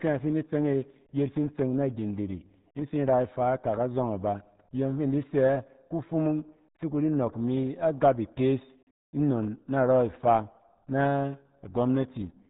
hywɛng e fin di tseng e yet fi in tseng na gindiri in tsin ra ifaa ikak a zↄng aba iyↄng fi in di sɛ kufumung fi kudi nↄk imi agap itees nnon narↄ ifaa na a gwamnati.